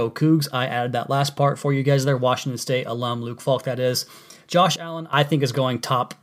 Go Cougs. I added that last part for you guys there. Washington State alum Luke Falk, that is. Josh Allen, I think, is going top